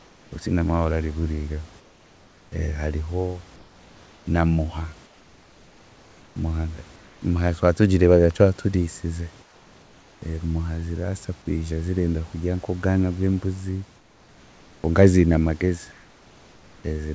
tindamanya wa orarihuriireho, hariho na muha, muha, muha twatugireebaga twaturiisize, muha ziraasa kwija zirenda kurya nk'obwana bw'embuzi, konka ziine amagezi, ziine